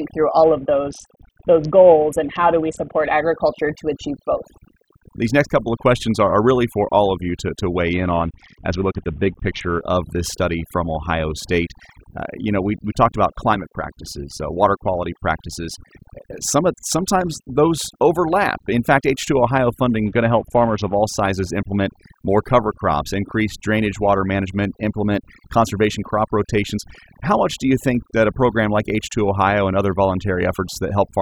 through all of those those goals and how do we support agriculture to achieve both. These next couple of questions are, are really for all of you to, to weigh in on as we look at the big picture of this study from Ohio State. Uh, you know, we, we talked about climate practices, uh, water quality practices. Uh, some of, sometimes those overlap. In fact, H2 Ohio funding going to help farmers of all sizes implement more cover crops, increase drainage water management, implement conservation crop rotations. How much do you think that a program like H2 Ohio and other voluntary efforts that help